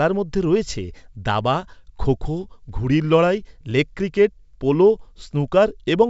মধ্যে রয়েছে দাবা, খো খো, ঘুড়ির লড়াই, লেগ ক্রিকেট, পোলো, স্নুকার এবং